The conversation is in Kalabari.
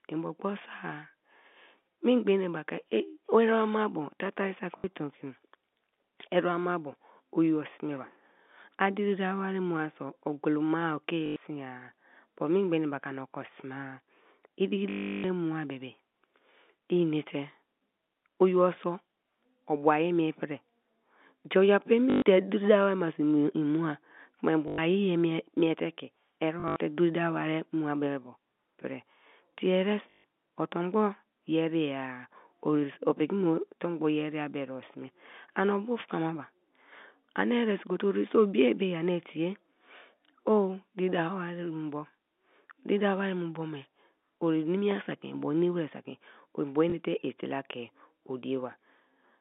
mbo gbonso-a; mingba enebaka i eremabo tatari saki be tom kri ere-mabo oyibo smeba a diri da wari muo so ogoloma oke ye sieai but mingba enebaka ani ko smea, i diri wari mua be be inete, oyibo so obua ye prii. Ja oyipu emite diri da wo wari me so i mua kuma en buai ye miete ke erebo te diri dawo wari mua be lerebo pria tie eresi o tongbo ye erei or so opiki mu tongbo ye erea bo smea ani obu fakmaba ani eresi gote ori so o bio be ye ani tie o diri dawo wari mu bo, diri dawo wari mu bo me ori nimi ya saki mbo nimi warari saki, mbo inate etela ke o dieba